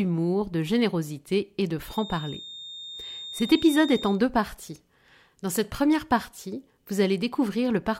d'humour, de générosité et de franc-parler. Cet épisode est en deux parties. Dans cette première partie, vous allez découvrir le parcours